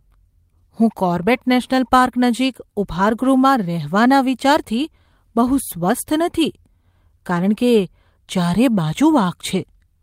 હું Corbett National Park નજીક ઉપહારગૃહમાં રહેવાના વિચારથી બહુ સ્વસ્થ નથી કારણ કે ચારે બાજુ વાઘ છે.